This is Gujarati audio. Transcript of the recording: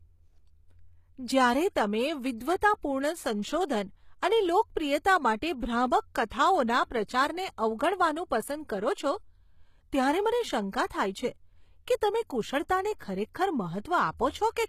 જ્યારે તમે વિદ્વતાપૂર્ણ સંશોધન અને લોકપ્રિયતા માટે ભ્રામક કથાઓના પ્રચારને અવગણવાનું પસંદ કરો છો, ત્યારે મને શંકા થાય છે કે તમે કુશળતાને ખરેખર મહત્ત્વ આપો છો કે